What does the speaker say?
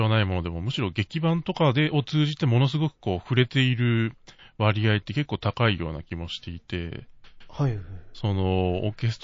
はないものでもむしろ劇版とかでを通じてものすごくこう触れている割合って結構高いような気もしていてはい、そのオーケス